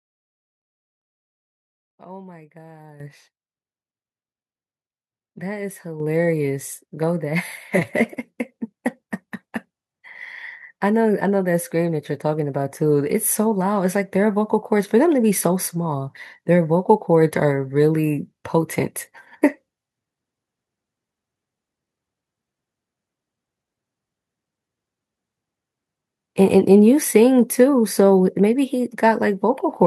Oh my gosh. That is hilarious. Go there. I know, I know that scream that you're talking about too. It's so loud. It's like their vocal cords, for them to be so small, their vocal cords are really potent. And, and and you sing too, so maybe he got like vocal